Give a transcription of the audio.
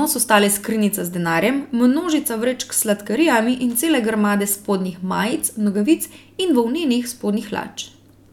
so stale skrinjica z denarjem, množica vrečk s sladkarijami in cele grmade spodnjih majic, nogavic in volnenih spodnjih hlač.